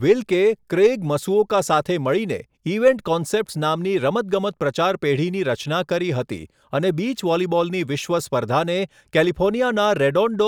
Wilkes Craig Masuoka સાથે મળીને event concepts નામની રમતગમત પ્રચાર પેઢીની રચના કરી હતી અને બીચ વૉલિબૉલની વિશ્વ સ્પર્ધાને કેલિફોર્નિયાનાં રેડોન્ડો